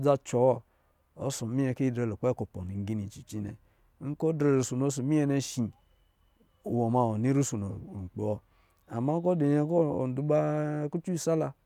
cɔ̄ wɔ ɔsɔ̄ munɔ kɔ̄ yi drɛ lukpɛ kupɔ ligini nnɛ nkɔ̄ drɛ rusono ɔsɔ̄ minɔɛ nnɛ shi wɔ ma wɔ ni rusono nkpi wɔ ama nkɔ̄ ɔ dɔ̄ nyɛ kɔ̄ dɔ̄ ba kucɔ isala